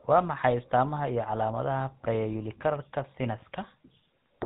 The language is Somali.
Waa maxay astamaha iyo calaamadaha Preauricularka sinuska?